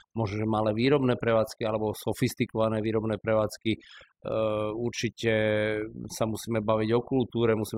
možno, že malé výrobné prevádzky, alebo sofistikované výrobné prevádzky. E, určite sa musíme baviť o kultúre, musíme